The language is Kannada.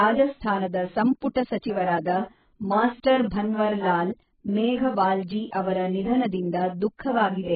ರಾಜಸ್ಥಾನದ ಸಂಪುಟ ಸಚಿವರಾದ ಮಾಸ್ಟರ್ ಭನ್ವರ್ ಲಾಲ್ ಮೇಘವಾಲ್ ಜಿ ಅವರ ನಿಧನದಿಂದ ದುಖಃವಾಗಿದೆ.